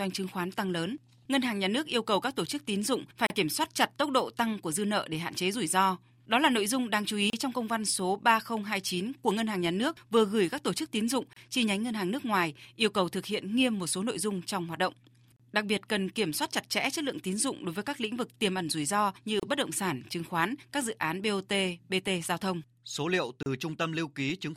doanh chứng khoán tăng lớn, Ngân hàng Nhà nước yêu cầu các tổ chức tín dụng phải kiểm soát chặt tốc độ tăng của dư nợ để hạn chế rủi ro. Đó là nội dung đáng chú ý trong công văn số 3029 của Ngân hàng Nhà nước vừa gửi các tổ chức tín dụng chi nhánh ngân hàng nước ngoài yêu cầu thực hiện nghiêm một số nội dung trong hoạt động. Đặc biệt cần kiểm soát chặt chẽ chất lượng tín dụng đối với các lĩnh vực tiềm ẩn rủi ro như bất động sản, chứng khoán, các dự án BOT, BT giao thông. Số liệu từ Trung tâm Lưu ký Chứng